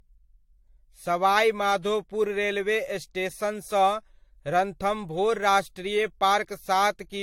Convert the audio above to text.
सवाइ माधोपुर रेलवे स्टेशनसँ रणथम्बोर राष्ट्रीय पार्क सात